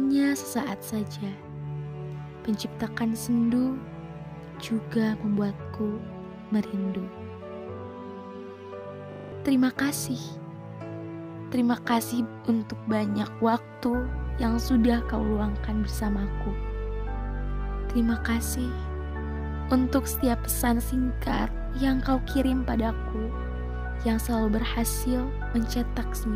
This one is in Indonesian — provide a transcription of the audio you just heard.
hanya sesaat saja, menciptakan sendu juga membuatku merindu. Terima kasih Terima kasih untuk banyak waktu yang sudah kau luangkan bersamaku. Terima kasih untuk setiap pesan singkat yang kau kirim padaku yang selalu berhasil mencetak